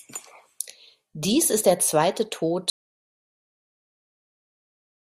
Dies ist der zweite Tod,